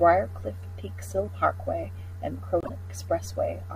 Briarcliff-Peeksill Parkway and Croton Expressway